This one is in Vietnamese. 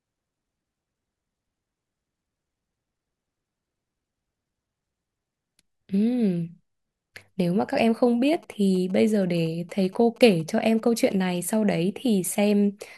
Ừm, Nếu mà các em không biết thì bây giờ để thầy cô kể cho em câu chuyện này, sau đấy thì xem